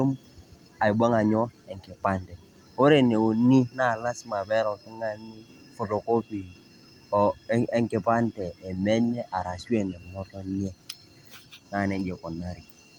itum aibung' a nyoo enkipande. Ore ene uni naa lazima pee eeta oltung'ani photocopy enkipande e menye arashu ene ng'otonye naa neija ikunari.